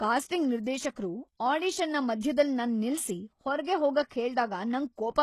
casting ನಿರ್ದೇಶಕ್ರು ಆಡಿಷನ್‌ನ ಮಧ್ಯದಲ್ ನನ್ ನಿಲ್ಸಿ ಹೊರ್ಗೆ ಹೋಗಾಕ್ ಹೇಳ್ದಾಗ ನಂಗ್ ಕೋಪ